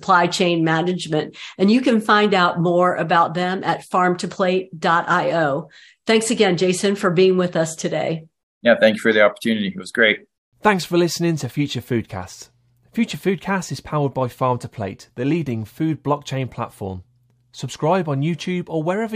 supply chain management and you can find out more about them at farmtoplate.io thanks again jason for being with us today yeah thank you for the opportunity it was great thanks for listening to future foodcasts Future Foodcast is powered by Farm to Plate, the leading food blockchain platform. Subscribe on YouTube or wherever